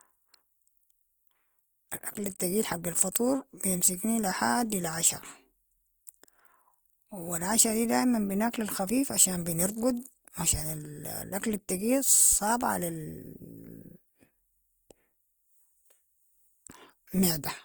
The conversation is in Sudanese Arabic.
الاكل التقيل حق الفطور بيمسكني لحدي العشاء و العشاء دي دايما بناكل الخفيف عشان بنرقد عشان الاكل التقيل صعبة على المعدة.